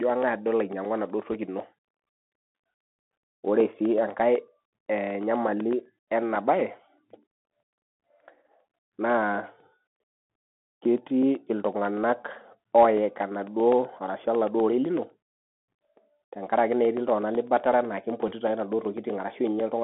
keng'ae ade olo ainyiang'u enaduo toki ino ore sii enkae eh nyamali ena baye naa ketii iltung'anak oyek enaduo arashu oladuo rorei lino tenkarake naa etii iltung'anak libatare enaake impotito ake inaduo tokiting arashu inye iltung'anak